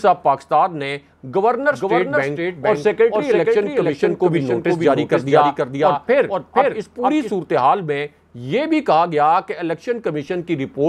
of Pakistan ने governor state bank और secretary election commission को भी नोटिस जारी कर दिया और फिर अब इस पूरी सूरत हाल में ये भी कहा गया कि इलेक्शन कमीशन की रिपोर्ट